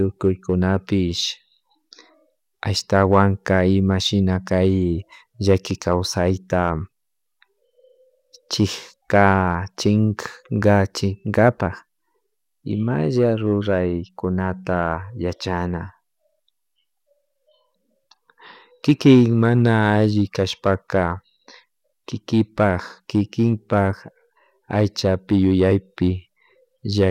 tukuykunapish ashtawanka ima shina kay llaki kawsayta chika chinkaka chinkapak imallay rruraykunata yachana, kikin mana alli kaspak kink kinkipak aychapi yuyaypi